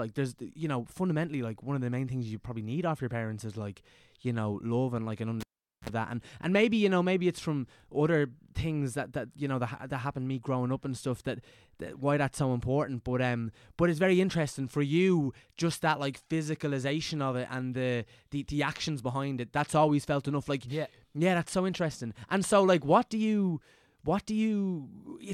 like there's you know fundamentally like one of the main things you probably need off your parents is like you know love and like an of that and and maybe you know maybe it's from other things that that you know that that happened to me growing up and stuff that, that why that's so important but um but it's very interesting for you just that like physicalization of it and the the, the actions behind it that's always felt enough like yeah yeah that's so interesting and so like what do you what do you it's